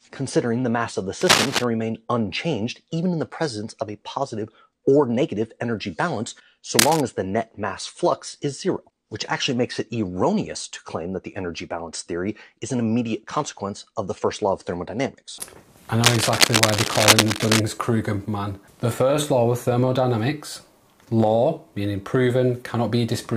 considering the mass of the system can remain unchanged even in the presence of a positive or negative energy balance so long as the net mass flux is zero, which actually makes it erroneous to claim that the energy balance theory is an immediate consequence of the first law of thermodynamics. I know exactly why they call him the Dunning-Kruger man. The first law of thermodynamics, law meaning proven, cannot be